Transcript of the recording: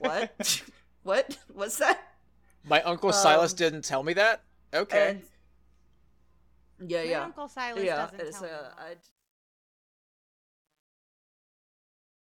what what what's that my uncle um, silas didn't tell me that okay and, yeah, My yeah. Uncle Silas yeah, doesn't it's tell a, me uh, Yeah, no. Um,